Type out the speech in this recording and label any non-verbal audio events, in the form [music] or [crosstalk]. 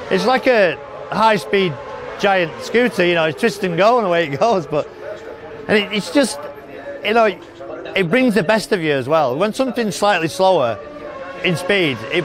it's like a high-speed giant scooter, you know, it's twist and go and away it [laughs] goes, but, and it, it's just, you know, it brings the best of you as well. When something's slightly slower in speed, it